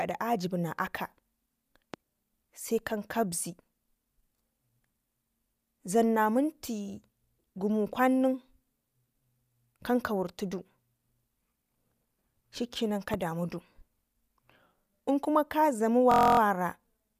dlamna minti gumukwan nen kan ka wurtudu shikke nan kadamudu in kuma ka dlamu wara